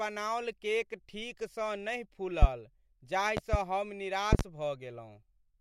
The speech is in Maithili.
बनाओल केक ठीकसँ नहि फूलल जाहिसँ हम निराश भऽ गेलहुँ।